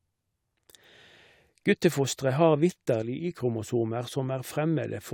Guttefostre har vitterlig y-kromosomer som er fremmede